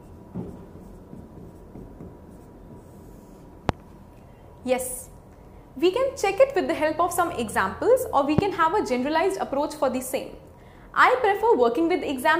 Yes, we can check it with the help of some examples or we can have a generalized approach for the same. I prefer working with examples